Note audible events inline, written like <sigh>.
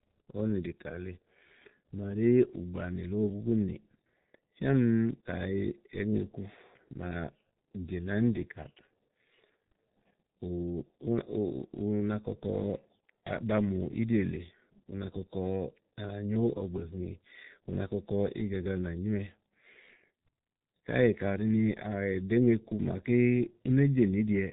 nìɖìkà lèe, màa ɖí ùgbàanì lóó, ugùgùnì. Ì fiá ɔmi kayi èé ŋe iku màa jènì ánìɖìkàà, <hesitation> u na kɔkɔ ba mù iɖì èle. U na kɔkɔ à nà nyò ɔ̀gbè hũi, u na kɔkɔ íɖìgaglanà nya wɛ. Káèè kayi èɖèé ŋe iku màa né néjenìíɖiwɛ,